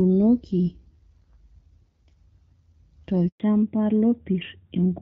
etuunoki tolchamba lopir